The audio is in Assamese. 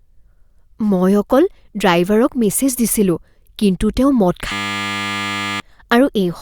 মই অকল ড্ৰাইভাৰক মেছেজ দিছিলো কিন্তু তেওঁ মদ আৰু এই